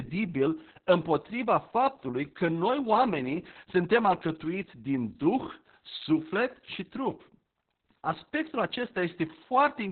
credibil împotriva faptului că noi oamenii suntem alcătuiți din duh, suflet și trup. Aspectul acesta este foarte